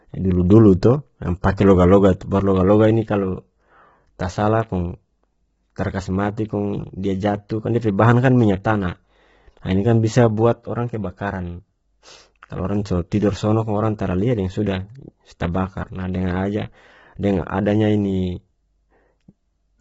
dulu-dulu to yang pake loga-loga tu baru loga-loga ini kalu tasalah kong tara kase mati kong dia jatuh kong dia pe bahan kan minya tanah ah ini kan bisa buat orang kebakaran kalu orang so tidor sono kong orang tara lia deng sudah s tabakar nah dengan aja deng adanya ini